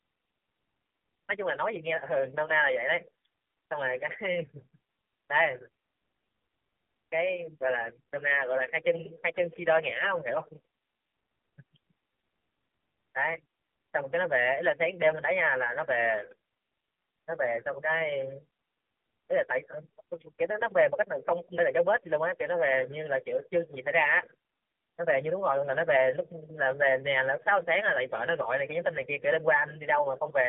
nói chung là nói gì nghe là ừ, nôm na là vậy đấy xong rồi cái đấy cái gọi là nôm na gọi là hai chân hai chân chia đôi ngã không hiểu không đấy xong cái nó về ý là sáng đêm mình đá nha là nó về nó về xong cái ý là tại kiểu nó nó về một cách mà không không để lại dấu vết gì luôn á kiểu nó về như là kiểu chưa gì xảy ra á nó về như đúng rồi luôn là nó về lúc là về nè là lúc sáu giờ sáng là lại vợ nó gọi này kia nhắn tin này kia kiểu đêm qua anh đi đâu mà không về